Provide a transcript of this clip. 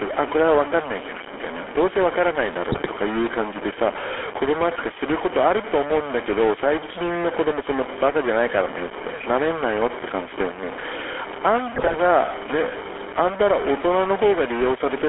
けど、あ、これはわかんないか、みたいな。どうせわからないだろうとかいう感じでさ、子供扱いすることあると思うんだけど、最近の子供そんなバカじゃないからねって、なめんなよって感じだよね。あんたが、ね、あんたら大人の方が利用されて